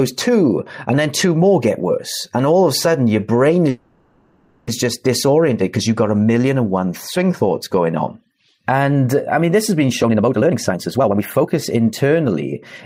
those two, and then two more get worse. And all of a sudden, your brain is just disoriented because you've got a million and one swing thoughts going on. And I mean, this has been shown in the motor learning science as well. When we focus internally,